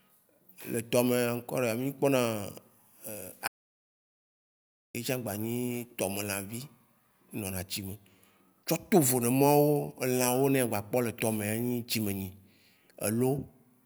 le tomelã ãkɔrea mi kpɔna etsã gbanyi tomelãvi nɔna tsi me. Tsɔ tovo nɛ emawo, elãwo ne gba kpɔ le tɔmea woe nyi tɔmeny, elo,